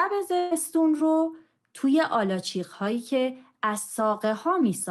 زمستون رو توی آلاچیق هایی که از ساقه ها می